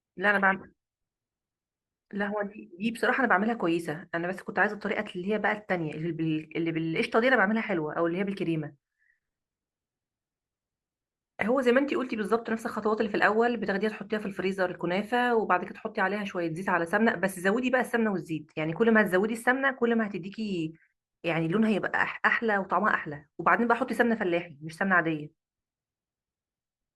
لا انا بعمل لا هو دي دي بصراحه انا بعملها كويسه انا بس كنت عايزه الطريقه اللي هي بقى التانية اللي بال... اللي بالقشطه دي انا بعملها حلوه او اللي هي بالكريمه هو زي ما انتي قلتي بالظبط نفس الخطوات اللي في الاول بتاخديها تحطيها في الفريزر الكنافه وبعد كده تحطي عليها شويه زيت على سمنه بس زودي بقى السمنه والزيت يعني كل ما هتزودي السمنه كل ما هتديكي يعني لونها هيبقى أح- احلى وطعمها احلى وبعدين بقى حطي سمنه فلاحي مش سمنه عاديه